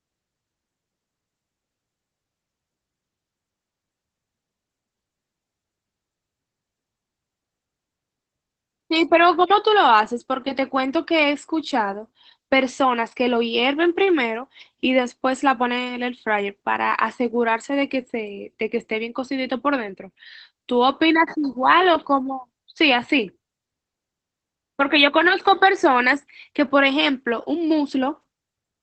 Sí, pero ¿cómo tú lo haces? Porque te cuento que he escuchado personas que lo hierven primero y después la ponen en el air fryer para asegurarse de que se, de que esté bien cocidito por dentro. ¿Tú opinas igual o cómo? Sí, así. Porque yo conozco personas que, por ejemplo, un muslo,